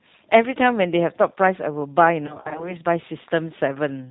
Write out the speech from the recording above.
every time when they have top price I will buy you know I always buy system seven